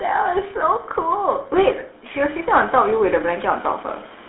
that was so cool wait she was sitting on top of you with the blanket on top of her